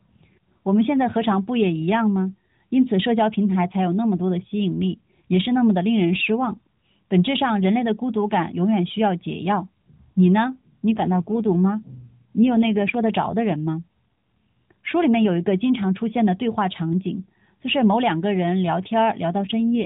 我们现在何尝不也一样吗？因此，社交平台才有那么多的吸引力。也是那么的令人失望。本质上，人类的孤独感永远需要解药。你呢？你感到孤独吗？你有那个说得着的人吗？书里面有一个经常出现的对话场景，就是某两个人聊天聊到深夜，